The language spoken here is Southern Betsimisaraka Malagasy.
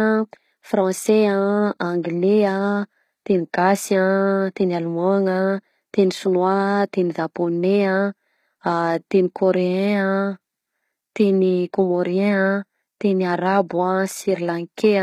a franse a, angle a, teny gasy a, teny alIemand-gna a, teny chinois a, teny zaponais a, a teny coreen a, teny comorien a, teny arabo a, srilankai